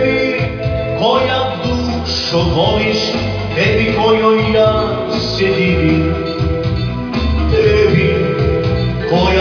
koja dušo voliš, tebi kojoj ja se divim Tebi koja